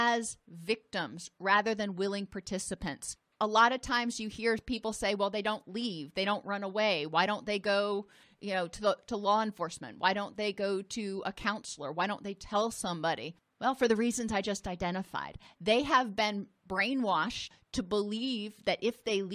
as victims rather than willing participants. A lot of times you hear people say, well, they don't leave, they don't run away. Why don't they go, you know, to, the, to law enforcement? Why don't they go to a counselor? Why don't they tell somebody? Well, for the reasons I just identified, they have been brainwashed to believe that if they